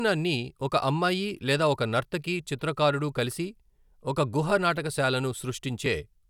శాసనాన్ని ఒక అమ్మాయి లేదా ఒక నర్తకి చిత్రకారుడు కలిసి ఒక గుహ నాటకశాలను సృష్టించే